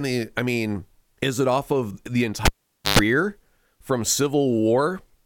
to? I mean, is it off of the entire career from Civil War